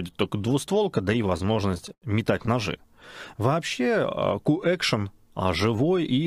только двустволка, да и возможность метать ножи. Вообще, Q-Action а, а, живой и